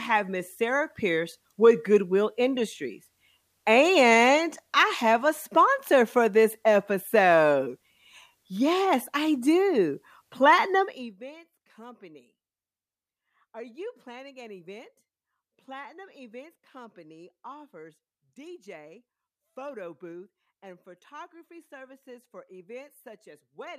have Miss Sarah Pierce with Goodwill Industries. And I have a sponsor for this episode. Yes, I do. Platinum Events Company. Are you planning an event? Platinum Events Company offers DJ, photo booth, and photography services for events such as